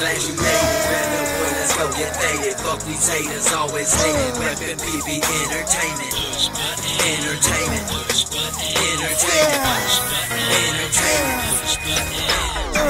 glad you made it. Rather winners go get faded. Fuck these haters always hating. Rapping PB entertainment. Entertainment. Entertainment. Entertainment.